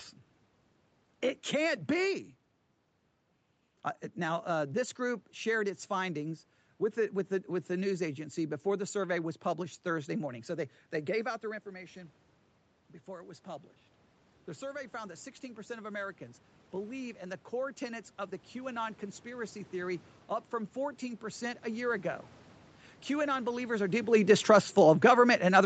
that's it can't be. Uh, now, uh, this group shared its findings with the with the with the news agency before the survey was published Thursday morning. So they they gave out their information before it was published. The survey found that 16% of Americans believe in the core tenets of the QAnon conspiracy theory, up from 14% a year ago. QAnon believers are deeply distrustful of government and other